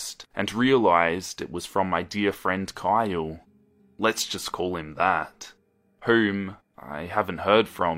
and realised it was from my dear friend Kyle. Let's just call him that. Whom I haven't heard from